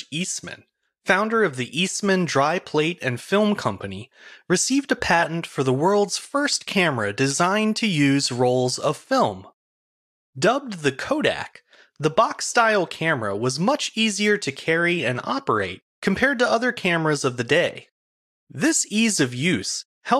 Eastman, founder of the Eastman Dry Plate and Film Company, received a patent for the world's first camera designed to use rolls of film. Dubbed the Kodak, the box style camera was much easier to carry and operate compared to other cameras of the day. This ease of use helped